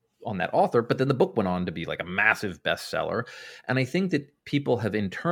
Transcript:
on that author, but then the book went on to be like a massive bestseller. And I think that people have